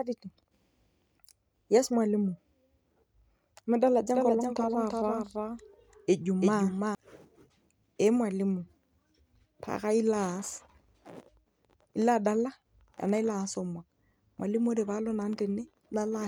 chariti yes mwalimu amu adol enkol ejumaa duo pakaa ilo aas esiai ana ilo adala , mwalimu ore pee alo ang naa kaas